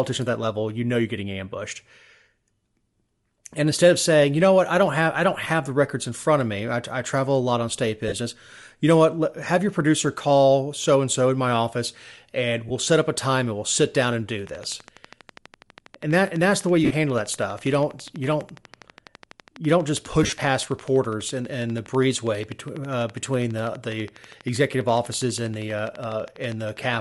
politician at that level, you know you're getting ambushed. And instead of saying, you know what, I don't have I don't have the records in front of me. I, I travel a lot on state business. You know what? Have your producer call so and so in my office, and we'll set up a time and we'll sit down and do this. And that and that's the way you handle that stuff. You don't you don't you don't just push past reporters and, and the breezeway between uh, between the, the executive offices and the uh, uh, and the